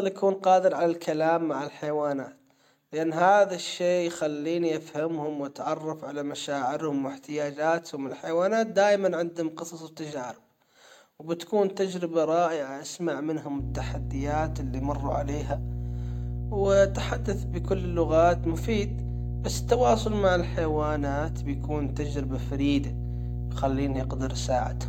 أكون قادر على الكلام مع الحيوانات. لان هذا الشيء يخليني افهمهم واتعرف على مشاعرهم واحتياجاتهم الحيوانات دائما عندهم قصص وتجارب. وبتكون تجربة رائعة اسمع منهم التحديات اللي مروا عليها. والتحدث بكل مفيد بس التواصل مع الحيوانات بيكون تجربة فريدة تخليني اقدر اساعدهم